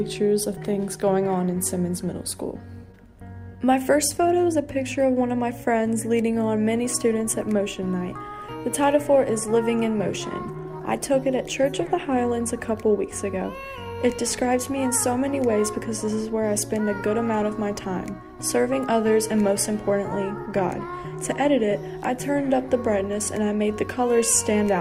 pictures of things going on in Simmons Middle School. My first photo is a picture of one of my friends leading on many students at Motion Night. The title for it is Living in Motion. I took it at Church of the Highlands a couple weeks ago. It describes me in so many ways because this is where I spend a good amount of my time, serving others and most importantly, God. To edit it, I turned up the brightness and I made the colors stand